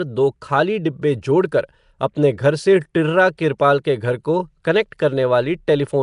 दो खाली डिब्बे जोड़कर, अपने घर से टिर्रा किरपाल के घर को, कनेक्ट करने वाली टेलिफ़ोन